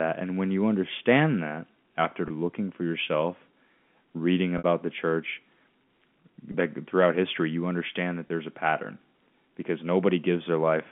that. And when you understand that after looking for yourself, reading about the church, that throughout history you understand that there's a pattern because nobody gives their life